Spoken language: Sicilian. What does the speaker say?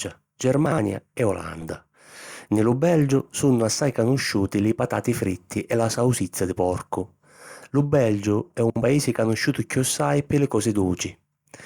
Germania e Olanda. Nni lu Belgiu, sunnu assai canusciuti li patati fritti e la sausizza di porcu. Lu Belgiu, è un paisi canusciutu chiossai pi li cosi duci.